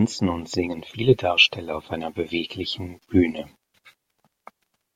tanzen und singen viele Darsteller auf einer beweglichen Bühne.